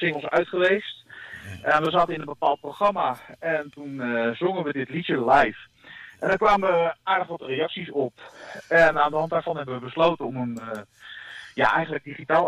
singles uit geweest. En we zaten in een bepaald programma. En toen eh, zongen we dit liedje live. En daar kwamen aardig wat reacties op. En aan de hand daarvan hebben we besloten om hem ja, eigenlijk digitaal